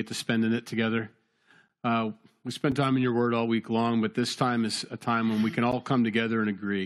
get to spend in it together. Uh, we spend time in your word all week long, but this time is a time when we can all come together and agree